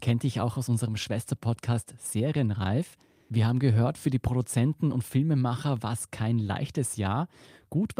kennt dich auch aus unserem Schwester-Podcast Serienreif. Wir haben gehört, für die Produzenten und Filmemacher war es kein leichtes Jahr. Gut